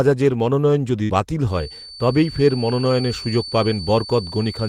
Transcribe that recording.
বাজাজের মনোনয়ন যদি বাতিল হয় তবেই ফের মনোনয়নের সুযোগ পাবেন বরকৎ গনিখান